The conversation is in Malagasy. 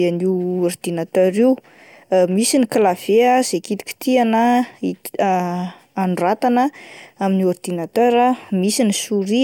an'io ordinateur io, misy ny clavier ah izay kitikitihina it- androatana amin'ny ordinateur, misy ny souris